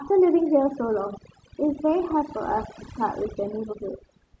after living here so long it is very hard for us to part with the neighbourhood